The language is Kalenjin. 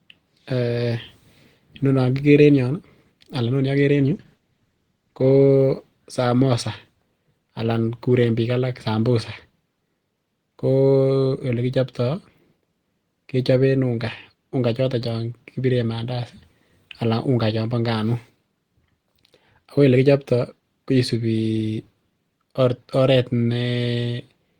Inonon kikere en yon ih anan inoni kikere en yuu ko samosa anan kuren biik alak sambusa ko elekichoptoo kechoben unga, unga choton chon kibiren mandasi anan unga chombo nganuk ako elekichoptoo kisibi oret